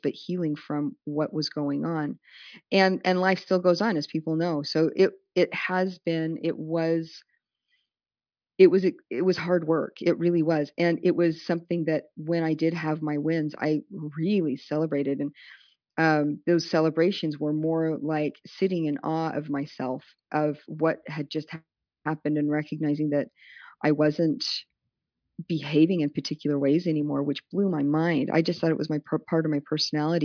but healing from what was going on. And, and life still goes on, as people know. So it, it has been, it was it was it was hard work it really was and it was something that when i did have my wins i really celebrated and um, those celebrations were more like sitting in awe of myself of what had just ha- happened and recognizing that i wasn't behaving in particular ways anymore which blew my mind i just thought it was my per- part of my personality